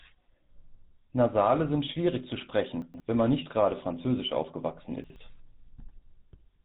Nasale sind schwierig zu sprechen, wenn man nicht gerade französisch aufgewachsen ist.